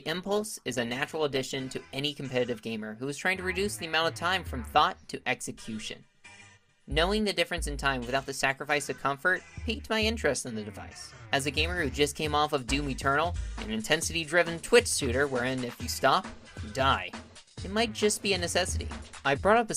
Impulse is a natural addition to any competitive gamer who is trying to reduce the amount of time from thought to execution. Knowing the difference in time without the sacrifice of comfort piqued my interest in the device. As a gamer who just came off of Doom Eternal, an intensity driven Twitch shooter wherein if you stop, you die, it might just be a necessity. I brought up a